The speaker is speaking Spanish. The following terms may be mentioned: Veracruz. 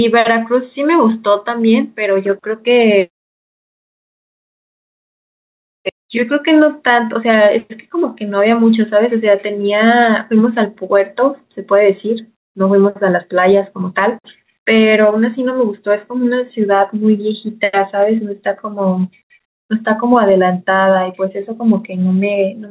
Veracruz sí me gustó también, pero yo creo que, yo creo que no tanto, o sea, es que como que no había mucho, ¿sabes? O sea, tenía, fuimos al puerto, se puede decir, no fuimos a las playas como tal, pero aún así no me gustó, es como una ciudad muy viejita, ¿sabes? No está como, no está como adelantada y pues eso como que no me, no